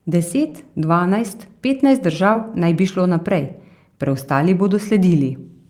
Deset, dvanajst, petnajst držav naj bi šlo naprej, preostali bodo sledili.